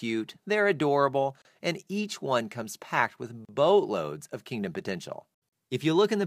cute, they're adorable, and each one comes packed with boatloads of kingdom potential. If you look in the